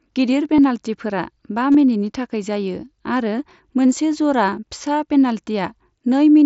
गिदिर पेनाल्टीफोरा बा मिनिटनि थाखाय जायो आरो मोनसे ज'रा फिसा पेनाल्टीया नै